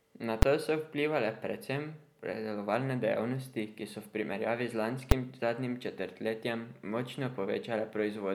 Na to so vplivale predvsem predelovalne dejavnosti, ki so v primerjavi z lanskim zadnjim četrtletjem močno povečale proizvodnjo.